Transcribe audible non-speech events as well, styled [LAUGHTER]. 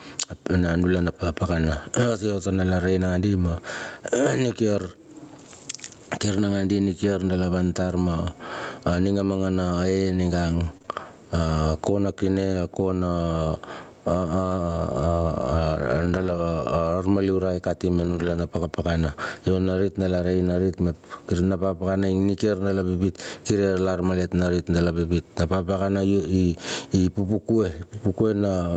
[UNINTELLIGIBLE] nundala na pakapakana. A tia iot tar dala rei nangandi ma [NOISE] nikiar nangandi nikiar dala van tar ma aninga mangane he ningang akona kine akona [HESITATION] dala armaliurai kati ma nudala na pakapakana yo narit dala rei narit mep kir pakapakana ing nikiar dala pipit kiri arlar malet narit dala pipit na pakapakana i i ipupukue ipupukue na.